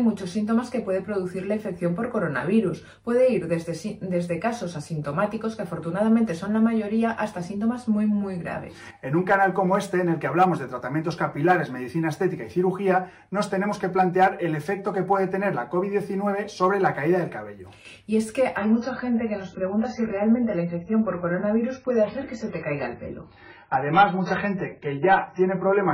muchos síntomas que puede producir la infección por coronavirus. Puede ir desde, casos asintomáticos, que afortunadamente son la mayoría, hasta síntomas muy, muy graves. En un canal como este, en el que hablamos de tratamientos capilares, medicina estética y cirugía, nos tenemos que plantear el efecto que puede tener la COVID-19 sobre la caída del cabello. Y es que hay mucha gente que nos pregunta si realmente la infección por coronavirus puede hacer que se te caiga el pelo. Además, mucha gente que ya tiene problemas